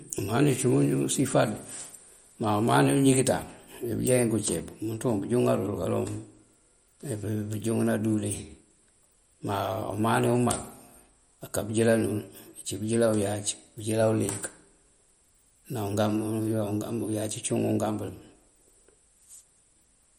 Ngëëmani cum ngëësifa uwaw umani uñíinkáaţan uwí jenk káaceep. Umëënţun bëënjúŋar uwël kalon ací pëënjúŋëna díwëlin. Maa umani umáak aka bëënjëlan uwël, ací bëënjëlan uyac, bëënjëlan uliyëk ná ungamb bëyac cíiwun ungambël.